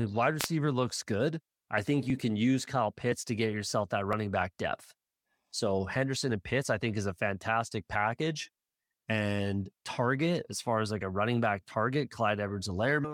The wide receiver looks good. I think you can use Kyle Pitts to get yourself that running back depth. So Henderson and Pitts, I think, is a fantastic package. And target, as far as like a running back target, Clyde Edwards-Helaire,